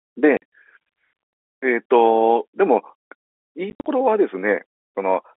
で、えっと、でも、いいところはですね、その、